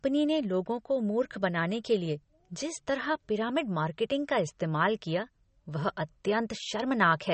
company ने लोगों को मूर्ख बनाने के लिए जिस तरह पिरामिड मार्केटिंग का इस्तेमाल किया वह अत्यंत शर्मनाक